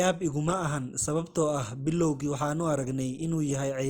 yaab iguma ahan sababtoo ah bilowgii waxaan u aragnay inuu yahay